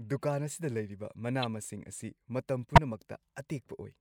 ꯗꯨꯀꯥꯟ ꯑꯁꯤꯗ ꯂꯩꯔꯤꯕ ꯃꯅꯥ-ꯃꯁꯤꯡ ꯑꯁꯤ ꯃꯇꯝ ꯄꯨꯝꯅꯃꯛꯇ ꯑꯇꯦꯛꯄ ꯑꯣꯏ꯫